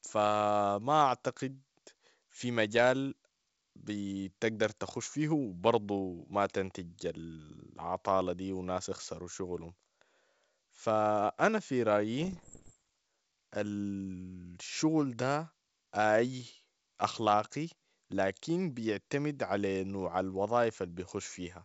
ف- ما أعتقد في مجال بتقدر تخش فيهو و برضو ما تنتج العطالة دي و ناس يخسروا شغلهم، ف- أنا في رأيي ال- شغل ده آي أخلاقي، لكن بيعتمد على نوع الوظائف البخش فيها،